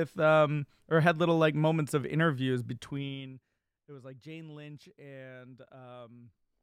with um or had little like moments of interviews between it was like Jane Lynch and um